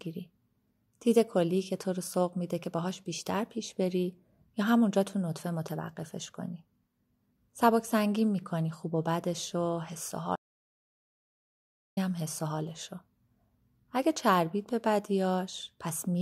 میگیری. دید کلی که تو رو سوق میده که باهاش بیشتر پیش بری یا همونجا تو نطفه متوقفش کنی. سبک سنگین میکنی خوب و بدش و حس و هم حس و حالشو. اگه چربید به بدیاش پس